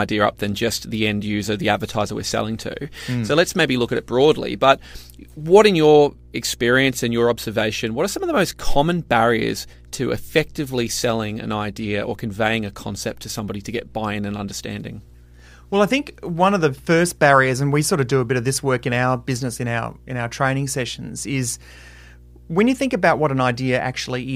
idea up than just the end user, the advertiser we're selling to. Mm. So let's maybe look at it broadly. But what, in your experience and your observation, what are some of the most common barriers to effectively selling an idea or conveying a concept to somebody to get buy in and understanding? Well, I think one of the first barriers, and we sort of do a bit of this work in our business, in our in our training sessions, is when you think about what an idea actually